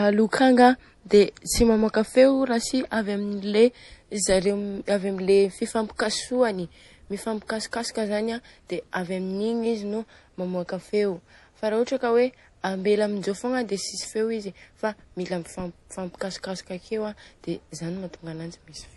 A lokanga a dia tsy mamoaka feo io ratsy avy amin'le zareo fifampikasoahany. Mifampikasokasoka zany an dia avy amin'igny izy no mamoaka feo. Fa raha ohatra ka hoe ambela amzô fogna dia tsisy feo izy. Fa mila mifampikasokasoka akeo an dia zany mahatonga ananjy misy feo.